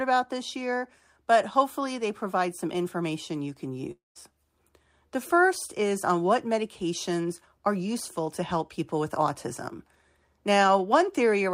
about this year but hopefully they provide some information you can use. The first is on what medications are useful to help people with autism. Now, one theory